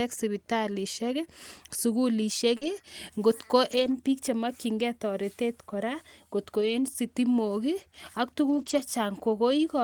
,sipitalushek ii sukulishrk ii kot ko en biik chemokyin toretet kora kot en sitimok ala en tukuk chechang ko